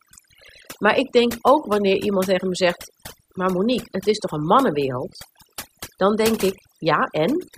Maar ik denk ook wanneer iemand tegen me zegt: Maar Monique, het is toch een mannenwereld? Dan denk ik: Ja, en?